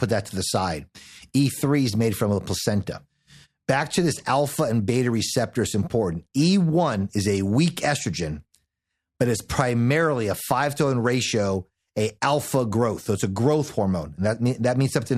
put that to the side. E3 is made from the placenta. Back to this alpha and beta receptor is important. E1 is a weak estrogen, but it's primarily a 5 to 1 ratio, a alpha growth. So it's a growth hormone. And that, mean, that means something